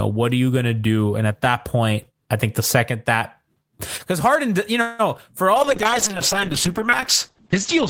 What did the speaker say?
what are you going to do? And at that point, I think the second that, because Harden, you know, for all the guys that have signed to Supermax, his deal's